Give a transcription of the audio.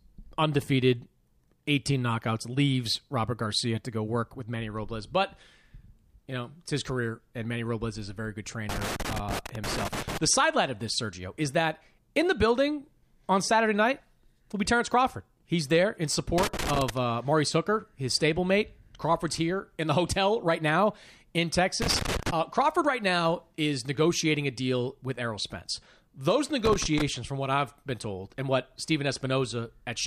undefeated, 18 knockouts, leaves Robert Garcia to go work with Manny Robles. But, you know, it's his career, and Manny Robles is a very good trainer uh, himself. The sidelight of this, Sergio, is that in the building on Saturday night will be Terrence Crawford. He's there in support of uh, Maurice Hooker, his stablemate Crawford's here in the hotel right now in Texas. Uh, Crawford right now is negotiating a deal with Errol Spence. Those negotiations, from what I've been told and what Stephen Espinoza at